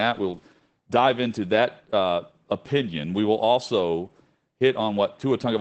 that. We'll dive into that uh, opinion. We will also hit on what Tua